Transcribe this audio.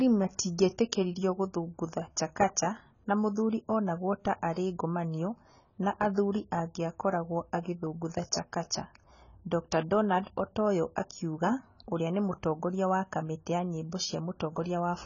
matingĩetĩkĩrirwo gũthũngũtha Chakacha na mũthuri onagwa ta arĩ ngomanio na athuri angĩakoragwo akĩthũngũtha Chakacha, "Dr Donald Otoyo akiuga ũrĩa nĩ mũtongoria wa kamĩtĩ ya nyĩmbo cia mũtongoria wa